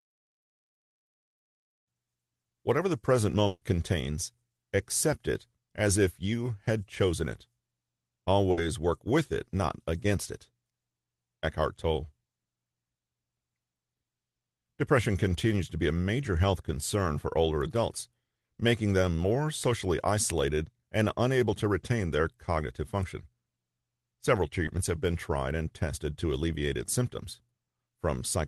Whatever the present moment contains, accept it as if you had chosen it. Always work with it, not against it. Eckhart Tolle. Depression continues to be a major health concern for older adults, making them more socially isolated and unable to retain their cognitive function. Several treatments have been tried and tested to alleviate its symptoms, from